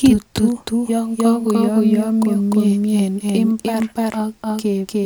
Kitutuu Yoon kokoyomnyo komie en imbar ak